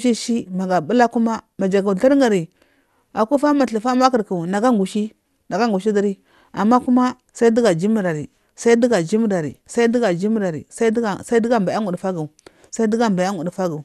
kushishi magu bula kuma majagathuguri aku famuthu makiri nagu gushe nagu gushe duri ama saidugu abaya wudufagu saidugu ambaya wudufagu sadugu ambaya wudufagu